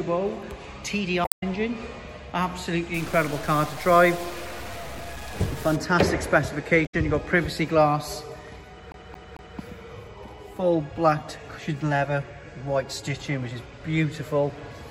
turbo TDI engine. Absolutely incredible car to drive. Fantastic specification. You've got privacy glass, full black cushioned leather, white stitching, which is beautiful.